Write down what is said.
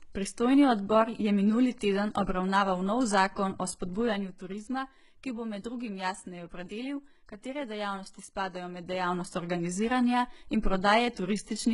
Pristojni odbor je minuli teden obravnaval nov Zakon o spodbujanju turizma, ki bo med drugim jasneje opredelil, katere dejavnosti spadajo med dejavnost organiziranja in prodaje turističnih